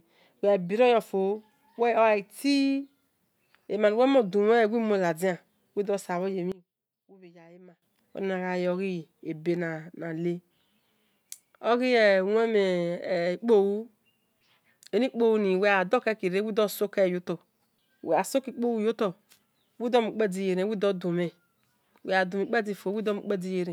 webiroyafio oaetie emauwemo domueevemuleiora weduseo iyemimiya-ama o onaove ebenale oheuwimipou anipouni weadukire wedu sokia yoka weasokia yoka widumufeadiyoka widudome wedumeppadifio wedumopadiyera